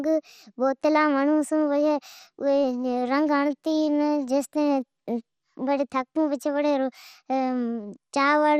باتلا بھرتی ھڑون چھون رنگ ھڑتی تکھوں چھوں چھون پچھے چانور